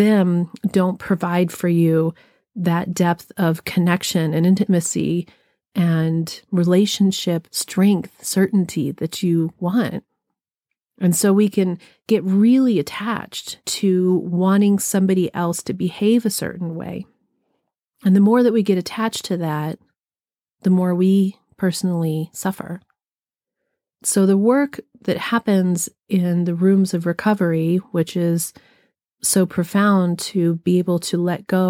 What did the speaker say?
them don't provide for you that depth of connection and intimacy and relationship strength, certainty that you want. And so we can get really attached to wanting somebody else to behave a certain way. And the more that we get attached to that, the more we personally suffer. So, the work that happens in the rooms of recovery, which is so profound to be able to let go